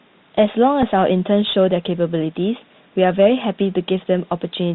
as long as our interns show their capabilities we are very happy to give them the opportunity